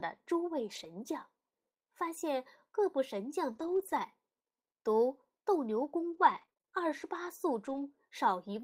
的诸位神将，发现各部神将都在，独斗牛宫外二十八宿中少一